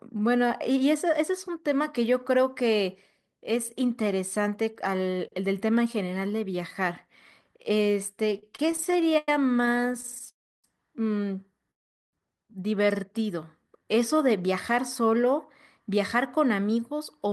bueno, y eso, ese es un tema que yo creo que es interesante al, el del tema en general de viajar. Este, ¿qué sería más Divertido. Eso de viajar solo, viajar con amigos o